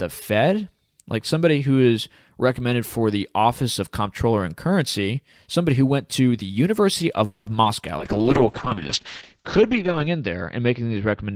the Fed, like somebody who is recommended for the Office of Comptroller and Currency, somebody who went to the University of Moscow, like a literal communist, could be going in there and making these